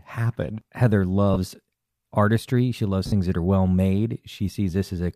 happen? Heather loves artistry. She loves things that are well made. She sees this as a